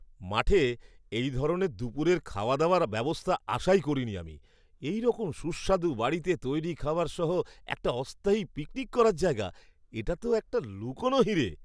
মাঠে এই ধরনের দুপুরের খাওয়াদাওয়ার ব্যবস্থা আশাই করিনি আমি, এইরকম সুস্বাদু বাড়িতে তৈরি খাবার সহ একটা অস্থায়ী পিকনিক করার জায়গা! এটা তো একটা লুকানো হীরে!